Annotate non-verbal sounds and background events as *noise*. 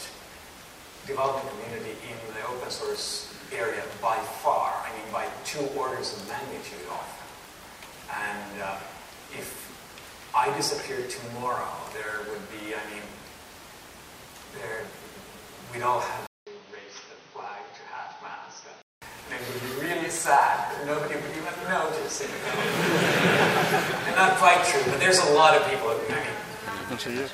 development community in the open source area by far, I mean by two orders of magnitude often. And uh, if I disappeared tomorrow, there would be, I mean, there, we'd all have to raise the flag to half-mast. And, and it would be really sad that nobody would even notice. *laughs* and not quite true, but there's a lot of people. I mean,